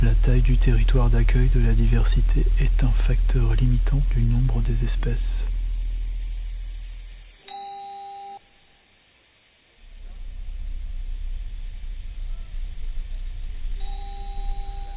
du territoire d'accueil de la diversité est un facteur limitant du nombre des espèces.